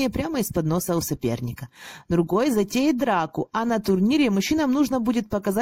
прямо из-под носа у соперника. Другой затеет драку, а на турнире мужчинам нужно будет показать